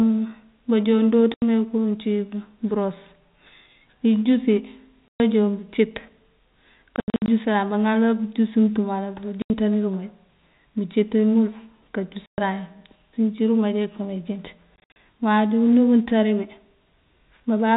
báanjoon jooţ me kooncí bëros. Ijúsi ibáando búncët koonjúsëran. Báŋalunk káanjús mëëntum uwala káanjënţan irúmaj búncët imul koojúsëran, búusinc irúmaj ekëëmee injënţ. Má dí unú unţári wí, bababú